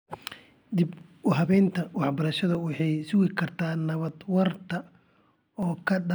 Dib-u-habaynta waxbarashadu waxay sugi kartaa nabad waarta oo ka